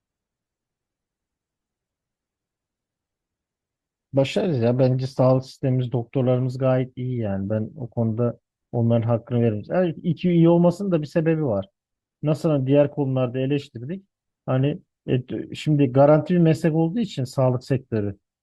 Başarız ya. Bence sağlık sistemimiz, doktorlarımız gayet iyi yani. Ben o konuda onların hakkını veririm. Yani iki iyi olmasının da bir sebebi var. nasıl hani diğer konularda eleştirdik. Hani e, d- şimdi garanti bir meslek olduğu için sağlık sektörü